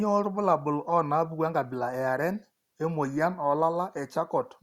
irbulabul onaapuku enkabila eareN emuoyian oolala eCharcot